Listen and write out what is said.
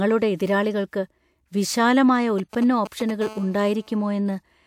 ഞങ്ങളുടെ എതിരാളികൾക്ക് വിശാലമായ ഉൽപ്പന്ന ഓപ്ഷനുകൾ ഉണ്ടായിരിക്കുമോയെന്ന്